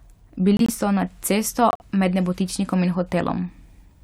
Bili so nad cesto med nebotičnikom in hotelom.